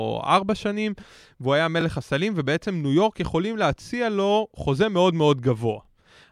ארבע שנים, והוא היה מלך הסלים, ובעצם ניו יורק יכולים להציע לו חוזה מאוד מאוד גבוה.